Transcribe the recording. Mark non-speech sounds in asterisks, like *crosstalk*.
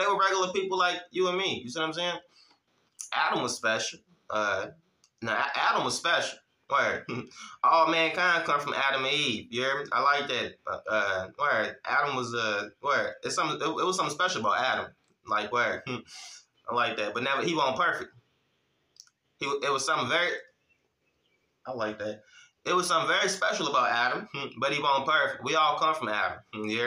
they were regular people like you and me. You see what I'm saying? Adam was special. Uh, now Adam was special. Where *laughs* All mankind come from Adam and Eve. You hear me? I like that. Uh, uh where Adam was a uh, where It's some It, it, was something special about Adam. Like where *laughs* I like that. But never he wasn't perfect. He it was something very. I like that. It was something very special about Adam, hmm, but he wasn't perfect. We all come from Adam. Hmm, yeah,